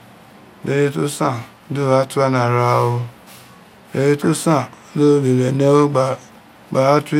eye to san do wa to ene ara o eye to san ighan dede ene wa ni gba rq to